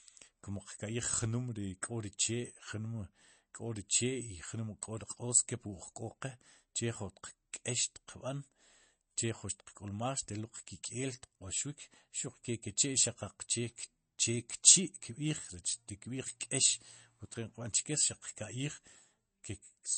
kum qka'yij jnum ri k'o ri chee'jnum k'o ri chee'jnum ruk'ri q'oos kep wu uj k'o qe che jun k'eex xtiqb'an che ju tiqk'ulmaaj, xteluul qki k'eel xq'oxwik xuqkee ke'chee'qaqchee che kchi' kb'iij rech tikb'iij k'eex wu tjin qb'an cheke xaq qk'ayij ke